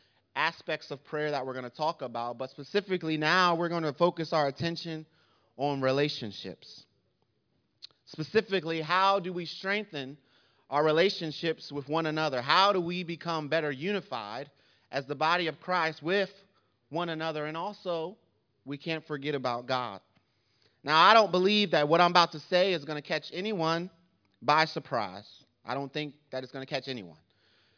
aspects of prayer that we're going to talk about, but specifically now we're going to focus our attention on relationships. Specifically, how do we strengthen our relationships with one another? How do we become better unified as the body of Christ with one another. And also, we can't forget about God. Now, I don't believe that what I'm about to say is going to catch anyone by surprise. I don't think that it's going to catch anyone.